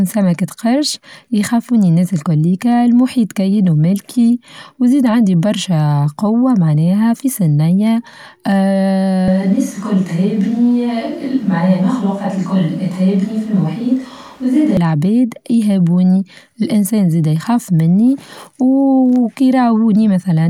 سمكة قرش يخافوني الناس الكليكا المحيط كاين ومالكي وزيد عندي برشا قوة معناها في سنايا آآ الناس الكل تهابني معناها المخلوقات الكل تهابنى في المحيط وزاد العباد يهابوني الانسان زادا يخاف مني وكيرعوني مثلا